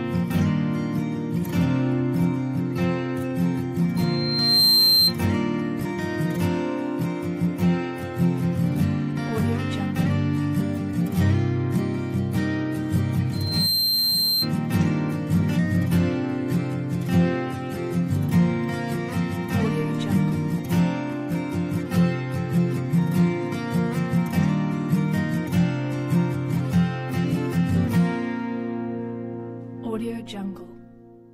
Audio Jungle.